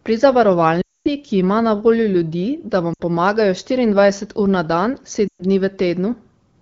Pri zavarovalnici, ki ima na voljo ljudi, da vam pomagajo štiriindvajset ur na dan, sedem dni v tednu.